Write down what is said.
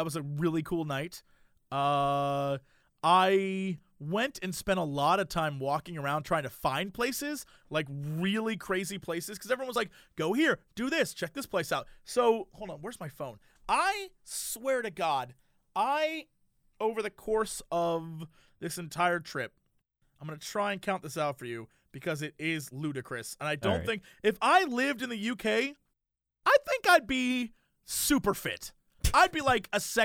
was a really cool night. Uh, I went and spent a lot of time walking around trying to find places, like really crazy places, because everyone was like, go here, do this, check this place out. So, hold on, where's my phone? I swear to God, I, over the course of this entire trip, I'm going to try and count this out for you because it is ludicrous. And I don't right. think, if I lived in the UK, I think I'd be super fit. I'd be like a sexy